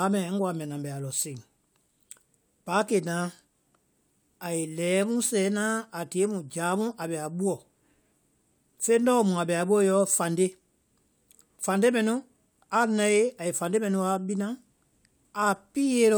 aa mɛ ŋ woa mbɛ na mbɛ alɔ seŋ. Paakenaã ai lɛɛ mu sɛɛnã a tie mu jáa mu a bɛ a buɔ, feŋ lɔɔ mu a bɛ a buɔ yɔ fande. Fande mɛnu, a nae ai fande mɛnu wa bina, a piiye